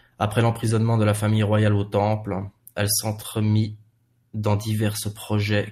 Après l'emprisonnement de la famille royale au Temple, elle s'entremit dans divers projets